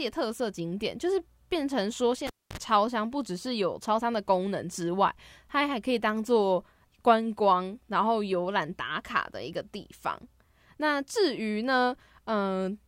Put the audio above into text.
地特色景点，就是变成说现超商不只是有超商的功能之外，它还可以当做。观光，然后游览打卡的一个地方。那至于呢，嗯，